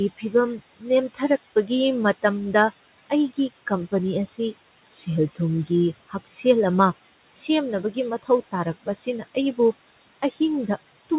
ꯐꯤꯚꯝ ꯅꯦꯝꯊꯔꯛꯄꯒꯤ ꯃꯇꯝꯗ ꯑꯩꯒꯤ ꯀꯝꯄꯅꯤ ꯑꯁꯤ ꯁꯦꯜꯊꯨꯝꯒꯤ ꯍꯛꯁꯦꯜ ꯑꯃ ꯁꯦꯝꯅꯕꯒꯤ ꯃꯊꯧ ꯇꯥꯔꯛꯄ ꯑꯁꯤꯅ ꯑꯩꯕꯨ ꯑꯍꯤꯡꯗ